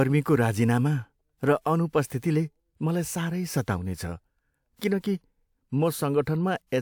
राजीनामा र अनुपस्थितिले मलाई सारै सताउनेछ किनकि म सङ्गठनमा